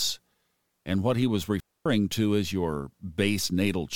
and what he was referring to is your base natal